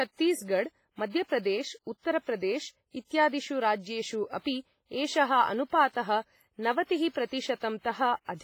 छत्तीसगढ़, मध्यप्रदेश, उत्तरप्रदेश इत्यादिषु राज्येषु अपि एषः अनुपातः नवतिःप्रतिशतम् तः